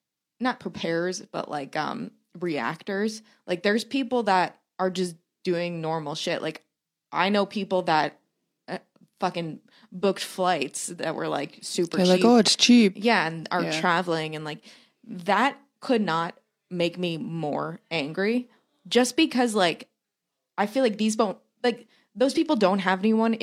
not preparers but like um reactors like there's people that are just doing normal shit like i know people that uh, fucking booked flights that were like super They're cheap like oh it's cheap yeah and are yeah. traveling and like that could not make me more angry just because like I feel like these don't like those people don't have anyone in